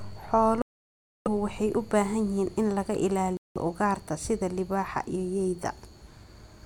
Xooluhu waxay u baahan yihiin in laga ilaaliyo ugaarta sida libaaxa iyo yeyda.